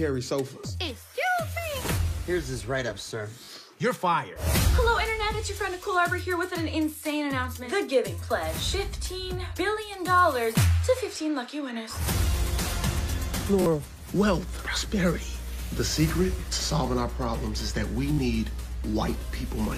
carry sofas? Excuse me. Here's his write up, sir. You're fired. Hello, Internet. It's your friend Nicole Arbour here with an insane announcement, The Giving Pledge $15 billion to 15 lucky winners. of wealth, prosperity. The secret to solving our problems is that we need white people money.